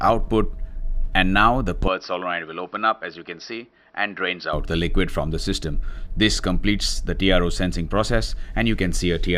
output and now the purge solenoid will open up as you can see and drains out the liquid from the system. This completes the TRO sensing process and you can see a TRO